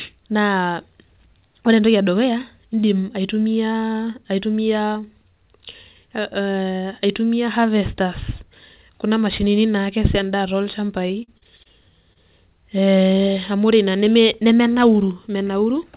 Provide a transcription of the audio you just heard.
naa, ore entoki edukuya naa aitumiya harvesters kuna mashinini naakes enda kuku toochambai ee amu ore ina nemenaurru